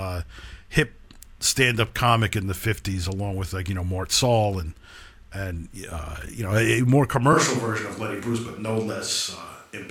uh, hip stand-up comic in the '50s, along with like you know Mort Sahl and and uh, you know a more commercial version of Lenny Bruce, but no less uh,